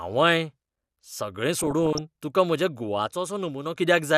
आंवय, सगळें सोडून तुका म्हज्या गुवाचोसो नमुनो कित्याक